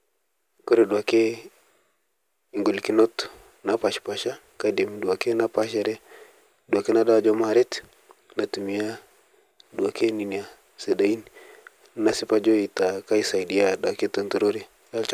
kore duoake golikinot napashipasha kaidim duake napaashare duake nadol ajo maaret aitumia tokitin ninya sidain nesipa ajo ninya aisaidia itut itokitin